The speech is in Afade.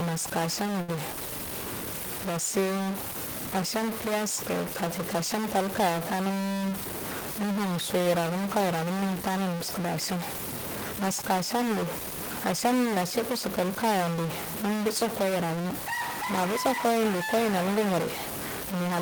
kummaskaskeh san dashi asham piyyasku kate kasham kateya kam ndamaha suwera gu ka wera gu umtara sido ashanmekashan skkayo ya eh bam base kora ngumari ne